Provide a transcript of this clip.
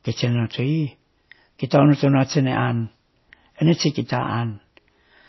Ke tsinano tsoe ee ene to kita onotonu be ne an. Ene tsa kita an